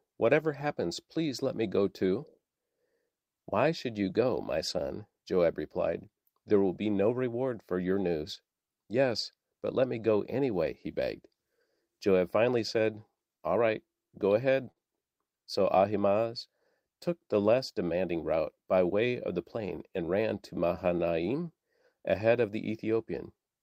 Whatever happens, please let me go too. Why should you go, my son? Joab replied. There will be no reward for your news. Yes, but let me go anyway, he begged. Joab finally said, all right, go ahead. So Ahimaaz took the less demanding route by way of the plain and ran to Mahanaim ahead of the Ethiopian.